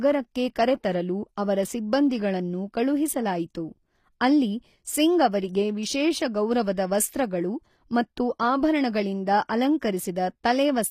ನಗರಕ್ಕೆ ಕರೆತರಲು ಅವರ ಸಿಬ್ಬಂದಿಗಳನ್ನು ಕಳುಹಿಸಲಾಯಿತು, ಅಲ್ಲಿ ಸಿಂಗ್ ಅವರಿಗೆ ವಿಶೇಷ ಗೌರವದ ವಸ್ತ್ರಗಳು ಮತ್ತು ಆಭರಣಗಳಿಂದ ಅಲಂಕರಿಸಿದ